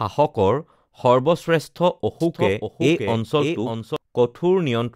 শাসকৰ সৰ্বশ্ৰেষ্ঠ অশোকে এই অঞ্চলটোক কঠোৰ